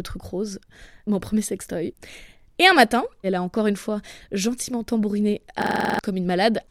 truc rose, mon premier sextoy. Et un matin, elle a encore une fois gentiment tambouriné à comme une malade,